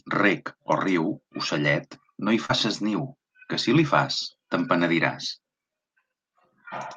rec o riu, ocellet, no hi faces niu, que si l'hi fas, te'n penediràs.